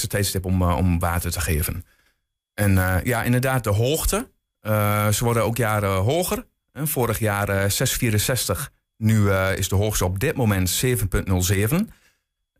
tijdstip om, eh, om water te geven. En eh, ja, inderdaad, de hoogte. ze worden ook jaren hoger. vorig jaar 6,64. Nu is de hoogste op dit moment 7,07.